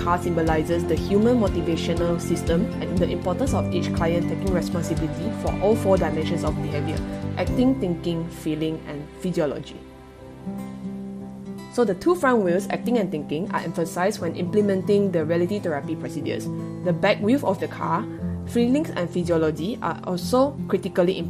car symbolizes the human motivational system and the importance of each client taking responsibility for all four dimensions of behavior acting, thinking, feeling, and physiology. So the two front wheels, acting and thinking, are emphasized when implementing the reality therapy procedures. The back wheel of the car, feelings and physiology are also critically